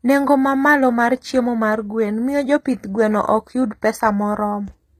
Nengo mamalo mar chiemo mar gwen miyo jopith gweno ok yud pesa moromo.